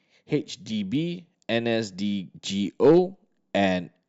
H D B N S D G O and